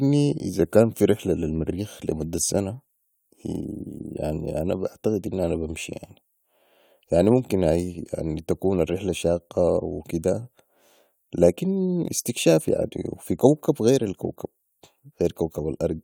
اني إذا كان في رحلة لي المريخ لي مده سنه أنا اعتقد انو أنا يمشي يعني ممكن أي تكون الرحله شاقة وكده لكن استكشاف يعني وفي كوكب غير الكوكب غير كوكب الأرض